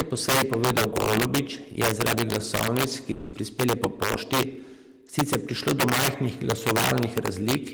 je po seji povedal Golobič, je zaradi glasovnic, ki prispele po pošti, sicer prišlo do majhnih glasovalnih razlik,